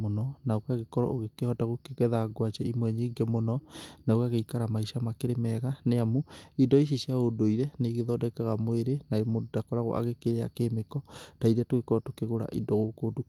mũno, na ũgagĩkorwo ũgĩkĩhota gĩkĩgetha ngwacĩ imwe nyingĩ mũno, na ũgagĩikara maica makĩrĩ mega, nĩamu indo ici cia ũndũire, nĩgĩthondekaga mwĩrĩ, na mũndũ ndagĩkoragwo agĩkĩrĩa kĩmĩko ta iria tũgĩkoragwo tũkĩgũra indo gũkũ